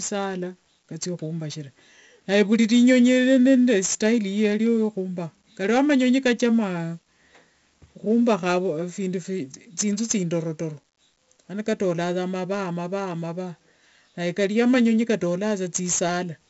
visala nikathia khumbashira. Naye vuri rinyonyo riri nde style yario riokhumbakha, kario manyonyi kachama khumbakha thinzu thindorotoro, mana katolanga saa mava, mava, mava, naye kario manyonyi katolanga saa thisala,